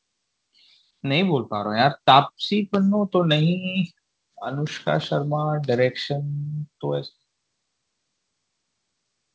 नहीं बोल पा रहा हूँ यार तापसी पन्नू तो नहीं अनुष्का शर्मा डायरेक्शन तो ऐस-